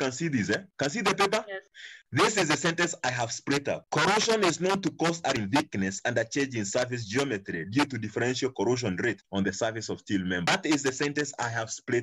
can see this. Eh? Can see the paper? Yes. This is a sentence I have split up. Corrosion is known to cause a in thickness and a change in surface geometry due to differential corrosion rate on the surface of steel members. That is the sentence I have split